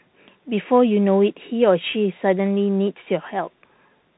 before you know it he or she suddenly needs your help